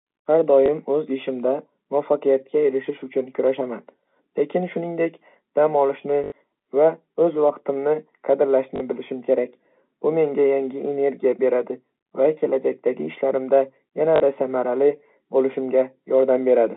Har doim o'z ishimda muvaffaqiyatga erishish uchun kurashaman. Lekin shuningdek, dam olishni va o'z vaqtimni qadrlashni bilishim kerak. Bu menga yangi energiya beradi va kelajakdagi ishlarimda yanada samarali bo'lishimga yordam beradi.